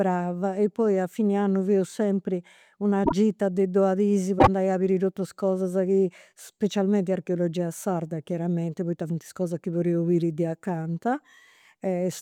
brava, e poi a fine annu fadeus sempri una gita de po andai a biri totus is cosas chi, specialmenti archeologia sarda, chiaramenti, poita funt is cosas chi podeus biri de acanta.